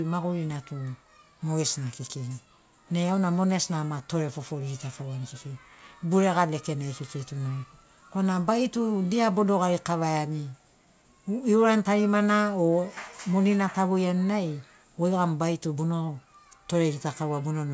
magurina tu mogesina kekei nai auna mogesina ama tore fofori gitakauani kekei burega lekenai kekei tuna korana bai tu dia bodogari kavaiani eurani tarimana o moni na tavoiani goi gamu bai tu bono tore gitakaua bono